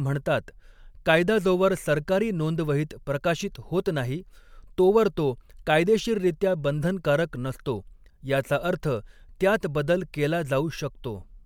म्हणतात, कायदा जोवर सरकारी नोंदवहीत प्रकाशित होत नाही, तोवर तो कायदेशीररित्या बंधनकारक नसतो, याचा अर्थ त्यात बदल केला जाऊ शकतो.